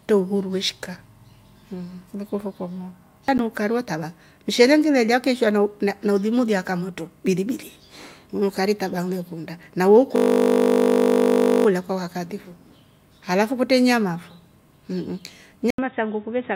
uhuru we shika mmmm. Ha ni ukari wo traba mshele wo ngile lya keeshwa na- na ulimi uliaaka moto bili bili ni ukari taba ngile kunda na wo ukolya kwa wakati fo, alafu kwetre nyama fo mmm nyama sa nnguku ve saga saga nyama so vakasanda na